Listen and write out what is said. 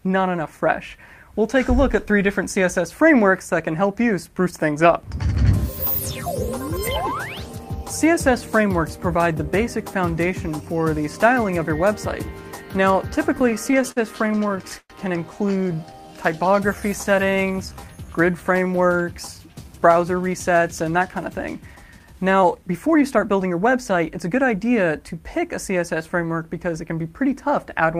not enough fresh. We'll take a look at three different CSS frameworks that can help you spruce things up. CSS frameworks provide the basic foundation for the styling of your website. Now, typically, CSS frameworks can include typography settings, grid frameworks, browser resets, and that kind of thing. Now, before you start building your website, it's a good idea to pick a CSS framework because it can be pretty tough to add